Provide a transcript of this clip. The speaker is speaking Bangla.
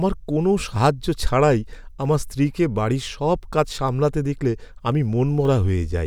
আমার কোনও সাহায্য ছাড়াই আমার স্ত্রীকে বাড়ির সব কাজ সামলাতে দেখলে আমি মনমরা হয়ে যাই।